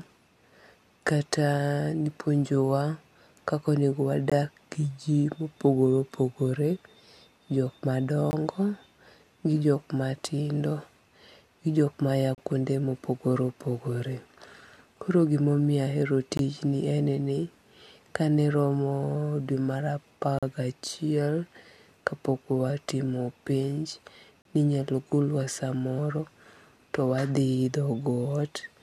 kata nipuonjowa kaka onigo wadak gi ji mopogore opogore, jok madongo gi jok matindo gi jok maya kuonde ma opogore opogore, koro gima omiyo ahero tijni en ni kaneromo dwe mara apar gi achiel kapok watimo penj ninyalo golwa samoro to wathi itho got